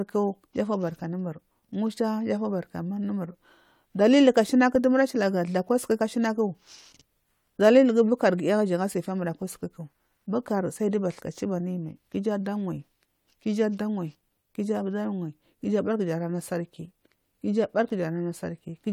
namurku iju afubaka anu mur ngusha iju afubaka anu ngushar mur. Dalili ku ashina du mur ashili ga dulu aku suku ashinaku dalihi gu bukur giya jan ashili aga suku ashina bukar sun giya bathka duba ayi mai ku iju aduwayi ku iju adawayi ku iju abari kuja ana masari ku